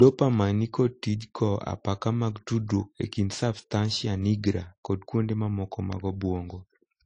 'Dopamine' ni kod tij kowo apaka mag tudruok e kind 'substantia nigra' kod kuonde mamoko mag obuongo.